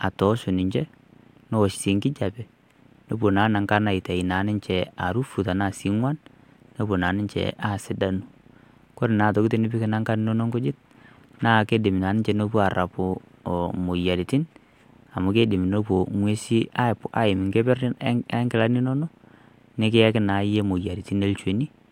atoosho ninche, neosh sii nkijape, nepuo naa nankan aitai naa ninche arufu tanaa sii inguan, nepo naa ninche aasidanu. Kore naa aitoki tenipik nankan inono nkujit naa keidim naa ninche nepo aarapu imoyiaritin amu keidim nepo inguesi aim nkeper enkilani inono, nikiyaki naa iyie imoyiaritin elchoni